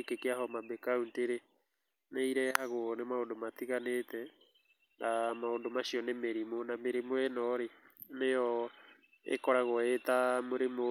gĩkĩ kĩa Homa Bay kaũnti rĩ, nĩ irehagwo nĩ maũndũ matiganĩte na maũndũ macio nĩ mĩrimũ, na mĩrimũ ĩno rĩ nĩyo ĩkoragwo ĩta mũrimũ